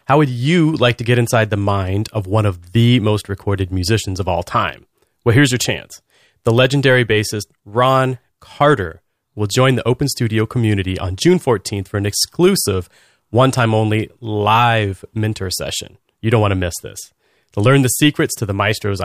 How would you like to get inside the mind of one of the most recorded musicians of all time? Well, here's your chance. The legendary bassist Ron Carter will join the open studio community on June 14th for an exclusive, one time only live mentor session. You don't want to miss this. To learn the secrets to the maestro's